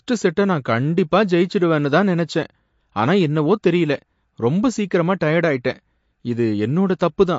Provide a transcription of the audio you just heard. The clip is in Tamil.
செட்ட நான் கண்டிப்பா ஜெயிச்சிடுவேன்னு தான் நனச்சேன், ஆனா என்னவோ தெரியல ரொம்ப சீக்கிரமா டயர்ட் ஆயிட்டேன். இது என்னோட தப்பு தான்.